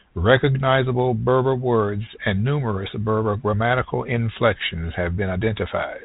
Recognizable Berber words and numerous Berber grammatical inflections have been identified.